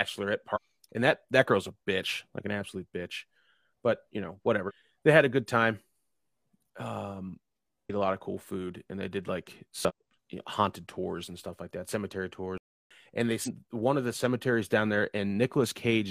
bachelorette And that that girl's a bitch, like an absolute bitch. But you know, whatever. They had a good time. Um, eat a lot of cool food, and they did like you know, haunted tours and stuff like that, cemetery tours. And they seen one of the cemeteries down there, and Nicolas Cage